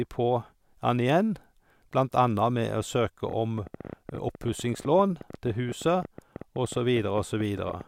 vi på den igjen, blant anna med å søke om oppussingslån til huset, og så videre og så videre.